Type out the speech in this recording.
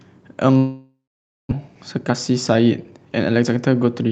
Ng Sarkasi Said and Alexander Guthrie